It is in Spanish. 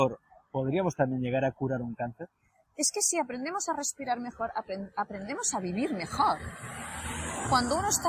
podríamos también llegar a curar un cáncer? Es que si aprendemos a respirar mejor, aprendemos a vivir mejor. Cuando uno está